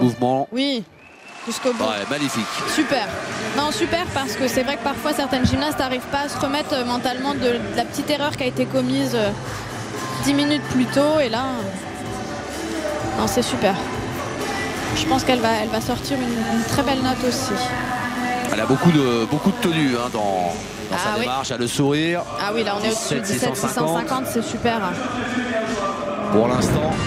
mouvement. Oui magnifique. Super. Non, super parce que c'est vrai que parfois certaines gymnastes n'arrivent pas à se remettre euh, mentalement de, la petite erreur qui a été commise 10 euh, minutes plus tôt et là. Euh, non, c'est super. Je pense qu'elle va, elle va sortir une très belle note aussi. Elle a beaucoup de, beaucoup de tenue hein, dans, ah sa démarche, elle le sourire. Ah oui, là on est au-dessus de 17 650, c'est super. Pour l'instant,